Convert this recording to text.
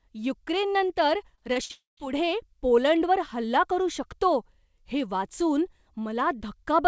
युक्रेननंतर Russia पुढे पोलंडवर हल्ला करू शकतो हे वाचून मला धक्का